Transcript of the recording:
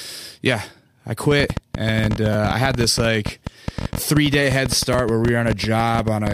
yeah, I quit, and uh, I had this like three day head start where we were on a job on a